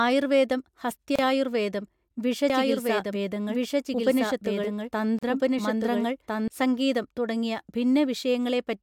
ആയുർവേദം ഹസ്ത്യായുർവേദം വിഷചികിത്സ വേദങ്ങൾ ഉപനിഷത്തുകൾ തന്ത്രം മന്ത്രങ്ങൾ സംഗീതം തുടങ്ങിയ ഭിന്നവിഷയങ്ങളെപ്പറ്റിയുള്ള